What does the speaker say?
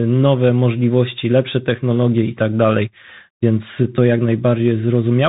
nowe możliwości, lepsze technologie i tak dalej. Więc to jak najbardziej zrozumiałe.